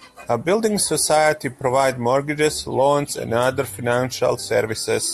A building society provides mortgages, loans and other financial services